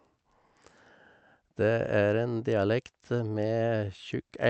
Det er en dialekt med tjukk